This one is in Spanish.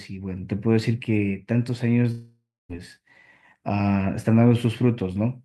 y bueno, te puedo decir que tantos años pues, ah, están dando sus frutos, ¿no?